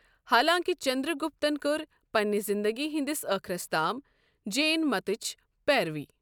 حالانٛکہِ چندرگپتَن کٔر پنِنہِ زِنٛدگی ہندِس ٲخرَس تام جین متٕچۍ پیروی۔